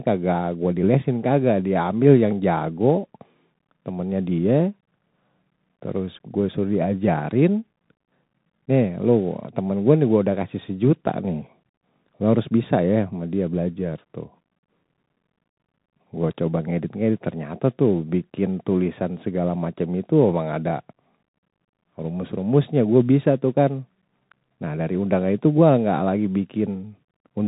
kagak, gue di lesin kagak, di ambil yang jago, temennya dia. Terus gue suruh diajarin, nih, lu, temen gue nih gue udah kasih sejuta nih. Gak harus bisa ya sama dia belajar, tuh. Gue coba ngedit-ngedit, ternyata tuh bikin tulisan segala macam itu memang ada rumus-rumusnya gue bisa, tuh kan. Nah, dari undangan itu gue gak lagi bikin